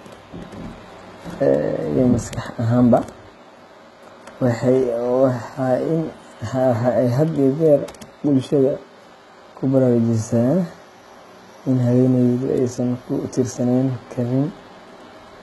iyo maskax ahaanba. Waxaa ay had iyo jeer bulshada ku baraarujisaa in haweeneydu aysan ku tiirsanaan karin